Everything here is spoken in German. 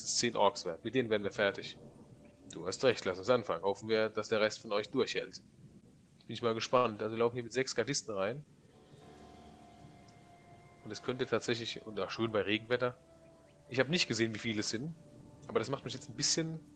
10 Orks wert. Mit denen werden wir fertig. Du hast recht, lass uns anfangen. Hoffen wir, dass der Rest von euch durchhält. Bin ich mal gespannt. Also laufen hier mit sechs Gardisten rein. Und es könnte tatsächlich, und auch schön bei Regenwetter, ich habe nicht gesehen, wie viele es sind, aber das macht mich jetzt ein bisschen...